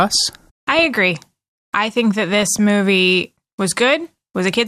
us. I agree. I think that this movie was good, was a kids'